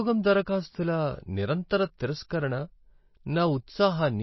దరఖాస్తుల నిరంతర తిరస్కరణ నా ఉత్సాహాన్ని